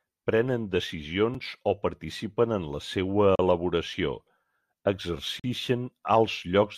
Prenen decisions o participen en la seua elaboració, exercixen alts llocs